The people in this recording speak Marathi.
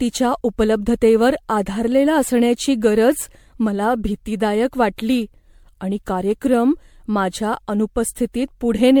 व्यक्तीच्या उपलब्धतेवर आधारलेला असण्याची गरज मला भीतीदायक वाटली आणि कार्यक्रम माझ्या अनुपस्थितीत पुढे